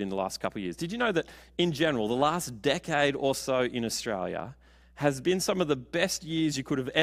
in the last couple of years, did you know that in general, the last decade or so in Australia has been some of the best years you could have